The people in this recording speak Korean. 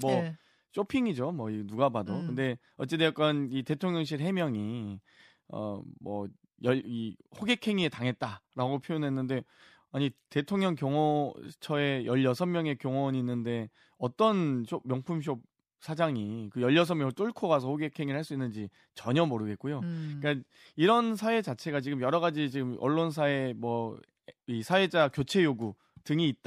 뭐 네. 쇼핑이죠 뭐 누가 봐도 음. 근데 어찌되었건 이 대통령실 해명이 어 뭐 열, 이 호객행위에 당했다라고 표현했는데 아니 대통령 경호처에 16명의 경호원이 있는데 어떤 쇼, 명품숍 사장이 그 16명을 뚫고 가서 호객행위를 할 수 있는지 전혀 모르겠고요. 음. 그러니까 이런 사회 자체가 지금 여러 가지 지금 언론사의 뭐이 사회자 교체 요구 등이